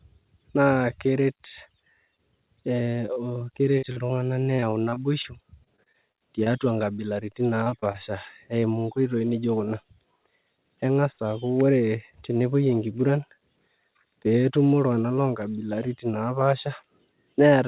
naa keret ee iltung'anak neyau naboishu tuiatua nkabilaitin naapaasha eimu nkoitoi nijio kuna eng'as aaku tenepuoi enkiguran pee etumo iltung'anak loonkabilaitin naapaasha neetai